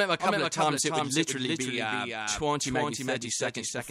I remember a couple of times it would literally be uh, 20, maybe 30 seconds